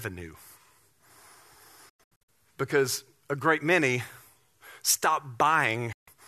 revenue because a great many stopped buying